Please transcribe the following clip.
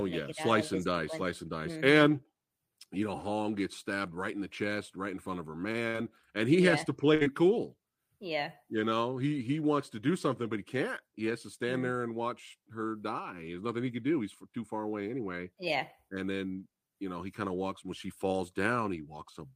yeah. Slice and, dice, slice mm-hmm. and dice. Slice and dice. And you know, Hong gets stabbed right in the chest, right in front of her man, and he yeah. has to play it cool. Yeah. You know, he he wants to do something, but he can't. He has to stand mm-hmm. there and watch her die. There's nothing he could do. He's too far away anyway. Yeah. And then you know he kind of walks when she falls down. He walks up